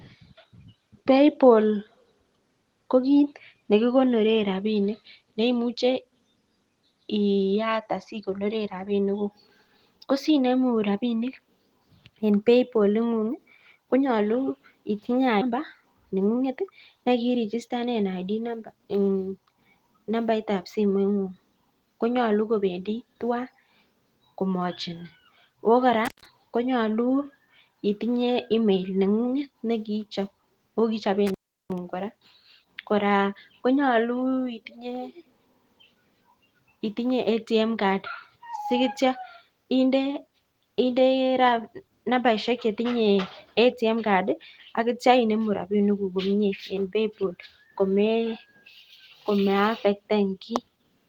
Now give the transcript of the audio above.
(payball) ko kit nekikonoree rabinik neimuche iyat asikonoree rabinik kuk asinemuu rabishek konyaluu itinyee nengunget ak (number) chebo simet nguk ak (ATM card) nengunget